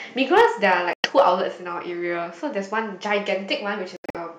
Migros there are like two outlets in our area so that's one gigantic one which is like a